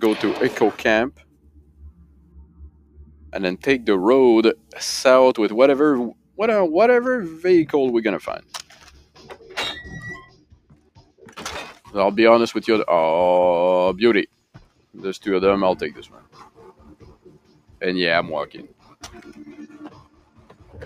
go to Echo Camp. And then take the road south with whatever, whatever, whatever vehicle we're gonna find. I'll be honest with you. Oh, beauty. There's two of them. I'll take this one. And yeah, I'm walking.